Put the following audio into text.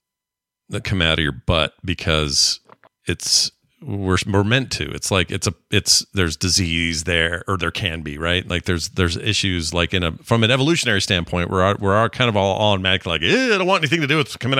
that come out of your butt because it's we're we're meant to. It's like it's a it's there's disease there or there can be right. Like there's there's issues like in a from an evolutionary standpoint we're we're all kind of all automatically like I don't want anything to do with coming